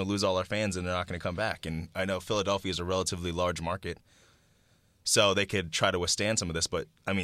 to lose all our fans and they're not going to come back. And I know Philadelphia is a relatively large market, so they could try to withstand some of this. But I mean,